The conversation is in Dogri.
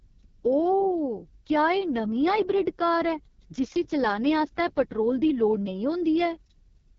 ओह् ! क्या एह् नमीं हाइब्रिड कार ऐ जिस्सी चलाने आस्तै पैट्रोल दी लोड़ नेईं होंदी ऐ?